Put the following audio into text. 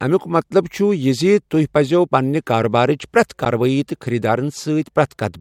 امیُک مطلب چھُ یہِ زِ تۄہہِ پزوٕ پننہِ کارٕبارٕچ پرٮ۪تھ کارروٲئی تہٕ خٔریٖدارن سۭتۍ پرٮ۪تھ کَتھ